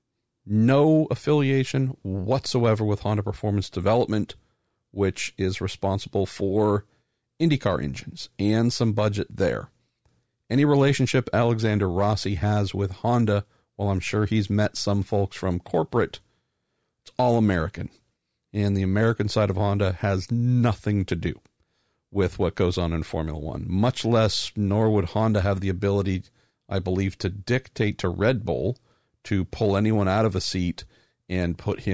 No affiliation whatsoever with Honda Performance Development, which is responsible for IndyCar engines and some budget there. Any relationship Alexander Rossi has with Honda well, I'm sure he's met some folks from corporate. It's all American. And the American side of Honda has nothing to do with what goes on in Formula One, much less nor would Honda have the ability, I believe, to dictate to Red Bull to pull anyone out of a seat and put